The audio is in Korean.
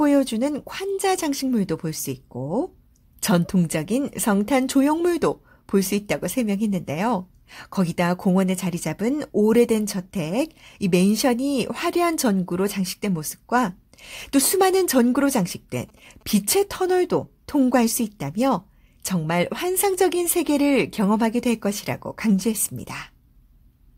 보여주는 환자 장식물도 볼 수 있고 전통적인 성탄 조형물도 볼 수 있다고 설명했는데요. 거기다 공원에 자리 잡은 오래된 저택, 이 맨션이 화려한 전구로 장식된 모습과 또 수많은 전구로 장식된 빛의 터널도 통과할 수 있다며 정말 환상적인 세계를 경험하게 될 것이라고 강조했습니다.